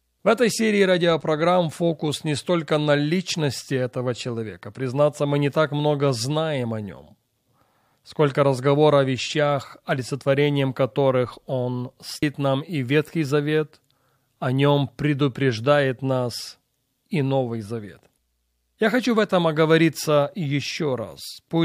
В этой серии радиопрограмм фокус не столько на личности этого человека. Признаться, мы не так много знаем о нем, сколько разговор о вещах, олицетворением которых он стал. говорит нам и Ветхий Завет, о нем предупреждает нас и Новый Завет. Я хочу в этом оговориться еще раз.